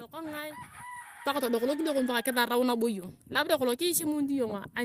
ngae paka todok lokilie kon paka kisarau nabo iyong labda kolong kiechimut iyongo